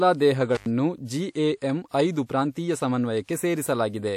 ದೇಹಗಳನ್ನು ಜಿಏಎಮ್ ಐದು ಪ್ರಾಂತೀಯ ಸಮನ್ವಯಕ್ಕೆ ಸೇರಿಸಲಾಗಿದೆ.